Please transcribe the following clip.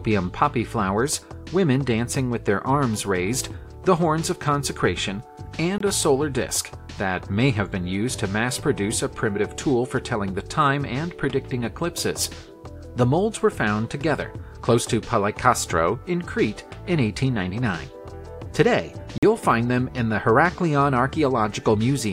opium poppy flowers, women dancing with their arms raised, the horns of consecration, and a solar disk that may have been used to mass produce a primitive tool for telling the time and predicting eclipses. The molds were found together, close to Palekastro in Crete in 1899. Today, you'll find them in the Heraklion Archaeological Museum